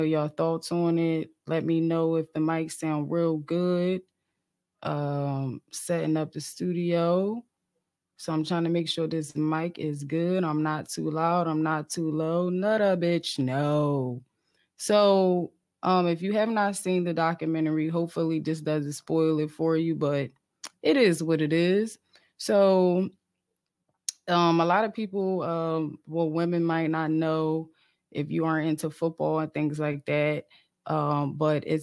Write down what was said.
y'all thoughts on it. Let me know if the mics sound real good. Um, setting up the studio. So I'm trying to make sure this mic is good. I'm not too loud. I'm not too low. Not a bitch. No. So um, if you have not seen the documentary, hopefully this doesn't spoil it for you, but it is what it is. So um, a lot of people, um, well, women might not know if you aren't into football and things like that. Um, but it's